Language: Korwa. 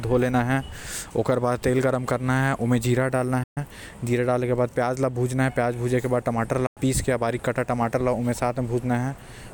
तेल गरम करना है आऊ ओकर बाद प्याज लहसुन आऊ टमाटर काट के तेल म डाल।